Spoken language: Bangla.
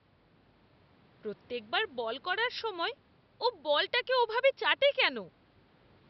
প্রত্যেকবার বল করার সময় ও বলটাকে ওভাবে চাটে কেন?